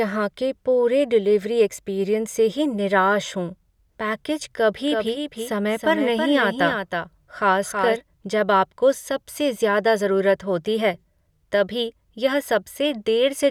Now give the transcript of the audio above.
यहाँ के पूरे डिलीवरी एक्सपीरियंस से ही निराश हूँ, पैकेज कभी भी समय पर नहीं आता, खासकर जब आपको सबसे ज़्यादा ज़रूरत होती है, तभी यह सबसे देर से